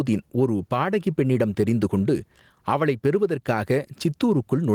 ஒரு பாடகி பெண்ணிடம் தெரிந்து கொண்டு, அவளை பெறுவதற்காக சித்தூருக்குள்